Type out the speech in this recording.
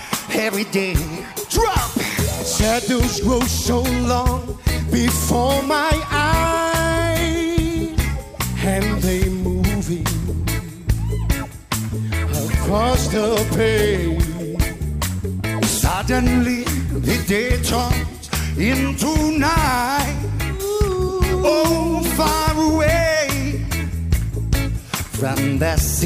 every day. Drop! Shadows grow so long before my eyes, and they moving across the Suddenly the day turns into night. Oh, far away from the